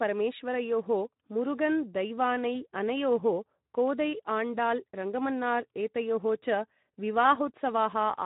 परमेश्वरयोः, मुरुगन् दैवानै अनयोः, कोदै आण्डाल् रङ्गमन्नार् एतयोः च विवाहोत्सवाः